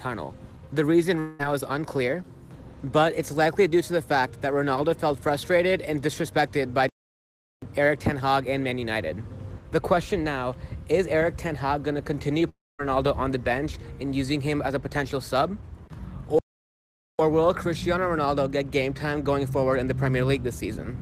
tunnel. The reason now is unclear, but it's likely due to the fact that Ronaldo felt frustrated and disrespected by Erik Ten Hag and Man United. The question now is Erik Ten Hag going to continue Ronaldo on the bench and using him as a potential sub? Or will Cristiano Ronaldo get game time going forward in the Premier League this season?